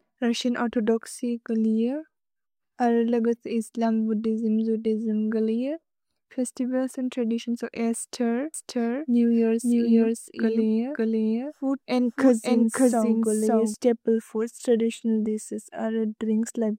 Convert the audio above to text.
Russian Orthodoxy, Islam, Buddhism, Judaism, festivals and traditions of Easter, New Year's Eve, food and cuisine, staple foods, traditional dishes, drinks like